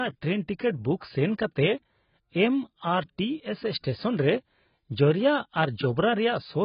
train ticket book ᱥᱮᱱ ᱠᱟᱛᱮ M R T S station ᱨᱮ ᱡᱚᱨᱭᱟ ᱟᱨ ᱡᱚᱵᱽᱨᱟ ᱨᱮᱭᱟᱜ